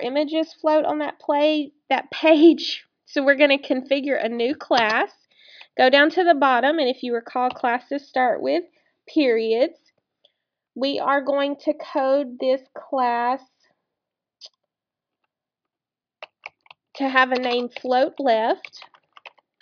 images float on that play that page. So we're going to configure a new class. Go down to the bottom, and if you recall, classes start with periods. We are going to code this class to have a name float left.